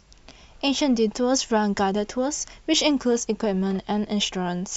Asian Detours runs guided tours which includes equipment and insurance